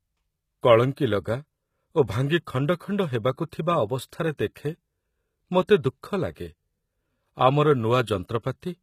କଳଙ୍କିଲଗା ଓ ଭାଙ୍ଗି ଖଣ୍ଡ ଖଣ୍ଡ ହେବାକୁ ଥିବା ଅବସ୍ଥାରେ ଦେଖେ, ମୋତେ ଦୁଃଖ ଲାଗେ ଆମର ନୂଆ ଯନ୍ତ୍ରପାତି